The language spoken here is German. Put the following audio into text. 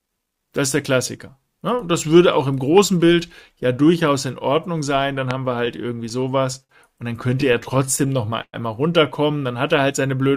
Das ist der Klassiker. Ja, ne? das würde auch im großen Bild ja durchaus in Ordnung sein. Dann haben wir halt irgendwie sowas. Und dann könnte er trotzdem noch mal einmal runterkommen. Dann hat er halt seine blöde